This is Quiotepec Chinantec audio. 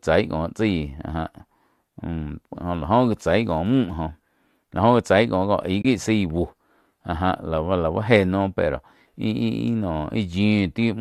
chái có chaí jó la oh gi tsái có müh joh la jo gi tsai co ka aig gi zái búh áh jáh la ba je noh peh ih-ih-ih noh yiu ti